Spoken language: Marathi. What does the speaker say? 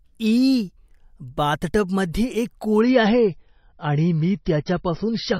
ई, बाथटबमध्ये एक कोळी आहे आणि मी त्याच्यापासून